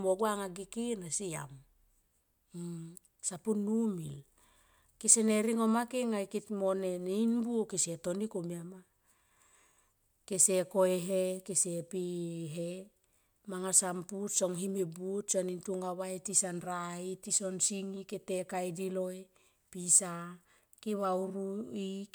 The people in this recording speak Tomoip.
pu mo umil. Kesene ringo make mo in buo kese toni komia ma. Kese ko i e he pe e he manga son pu son him e buo tisan rai tson singi ke te kaidi lon pisa ke vauri i